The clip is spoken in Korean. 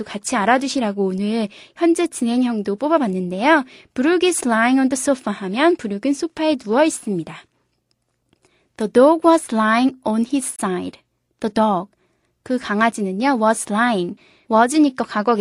같이 알아두시라고 오늘 현재 진행형도 뽑아봤는데요. Brug is lying on the sofa 하면 브룩은 소파에 누워 있습니다. The dog was lying on his side. The dog. 그 강아지는요, was lying. was니까